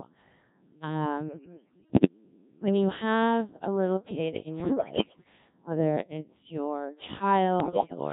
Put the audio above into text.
um, when you have a little kid in your life, whether it's your child or